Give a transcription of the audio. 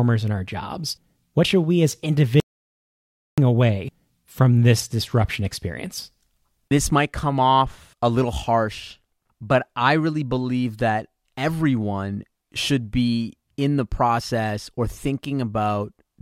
in our jobs? What should we as individuals away from this disruption experience? This might come off a little harsh, but I really believe that everyone should be in the process or thinking about